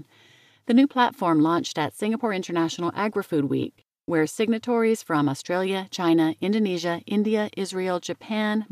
The new platform launched at Singapore International Agri Food Week, where signatories from Australia, China, Indonesia, India, Israel, Japan,